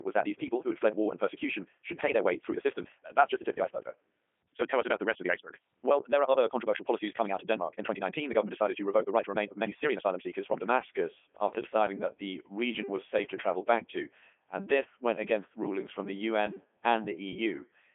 was that these people who had fled war and persecution should pay their way through the system. That's just the tip of the iceberg, though. So tell us about the rest of the iceberg. Well, there are other controversial policies coming out of Denmark. In 2019, the government decided to revoke the right to remain of many Syrian asylum seekers from Damascus after deciding that the region was safe to travel back to. And this went against rulings from the UN and the EU.